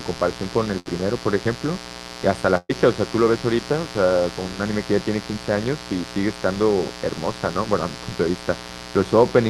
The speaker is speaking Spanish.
comparación con el primero, por ejemplo, y hasta la fecha, o sea, tú lo ves ahorita, o sea, con un anime que ya tiene 15 años y sigue estando hermosa, ¿no? Bueno, a mi punto de vista, los openings,